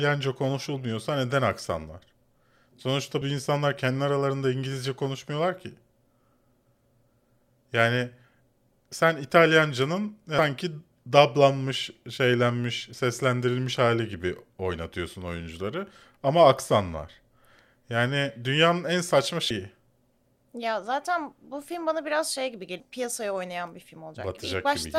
İtalyanca konuşulmuyorsa neden aksanlar? Sonuçta bu insanlar kendi aralarında İngilizce konuşmuyorlar ki. Yani sen İtalyancanın ya sanki dablanmış, şeylenmiş, seslendirilmiş hali gibi oynatıyorsun oyuncuları ama aksanlar. Yani dünyanın en saçma şeyi. Ya zaten bu film bana biraz şey gibi geliyor. Çok piyasaya oynayan bir film olacak. Batacak gibi, başta